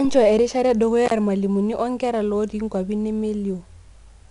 Enchoo eshirata edukuya irmalimuni onkera looti nkwapi nemelio.